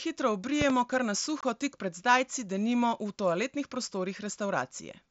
hitro obrijemo kar na suho tik pred zdajci, denimo, v toaletnih prostorih restavracije!